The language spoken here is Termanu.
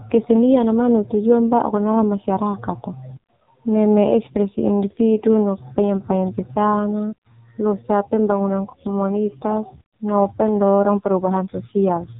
Kesenian na manu tujuan bauk ka dalam masyarakat ka neme ekspresi individu no penyampaian pesan na losa pembangunan komunitas no pendorong perubahan sosial.